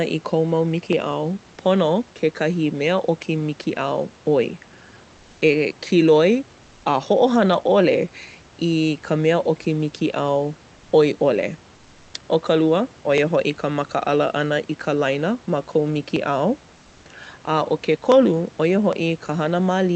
i kou mau mikiʻao pono kekahi mea ʻoki mikiʻao ʻoi. E kiloi a hoʻohana ʻole i ka mea ʻoki mikiʻao ʻoi ʻole. ʻO ka lua ʻo ia hoʻi ka makaʻala ʻana i ka laina ma kou mikiʻao. A ʻo ke kolu ʻo ia hoʻi ka hana mālie